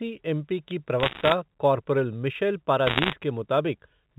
सी M P की प्रवक्ता corporal Michelle Paradis के मुताबिक,